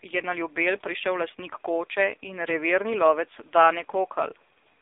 je na Ljubelj prišel lastnik koče in revirni lovec Dane Kokalj.